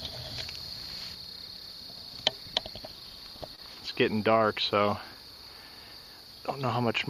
getting dark, so don't know how much